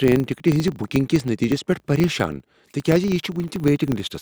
train ٹکٹِہ ہٕنز booking کس نٔتیٖجس پؠٹھ پریشان تکیاز یہ چھ وٕنہ تہ ویٹنگ لسٹس